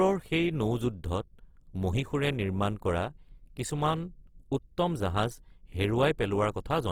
সেই নৌ-যুদ্ধত মহীশূৰে নিৰ্মাণ কৰা কিছুমান উত্তম জাহাজ হেৰুৱাই পেলোৱাৰ কথা